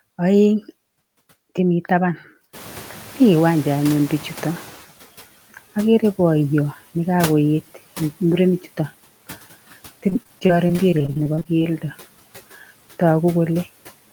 oeng jemi taban mi kiwanja anyuun bijuu ton okere boyon nekakoyeet en murenik juton itiori mbiret nebo keldo tokuu kole